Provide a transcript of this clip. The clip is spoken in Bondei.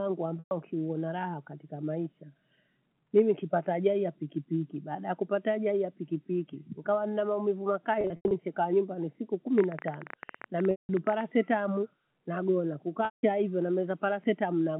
wangu ambao kiuona raha katika maisha. Nighe kipata ajali ya pikipiki baada ya kupata ajali ya pikipiki. Nkawa nina maumivu mkali lakini thikaa nyumbani siku kumi na tano nameza du parasetamu nagona, kukaacha hivo nameza parasemu